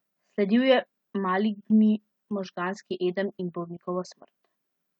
Sledil je maligni možganski edem in bolnikova smrt.